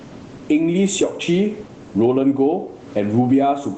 Eng Lee Seok Chee Roland Goh and Rubiah